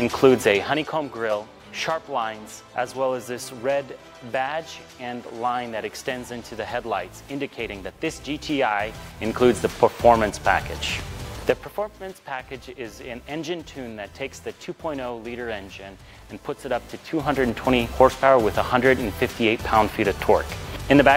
includes a honeycomb grille, sharp lines, as well as this red badge and line that extends into the headlights, indicating that this GTI includes the performance package. The performance package is an engine tune that takes the 2.0 liter engine and puts it up to 220 horsepower with 158 pound-feet of torque. In the back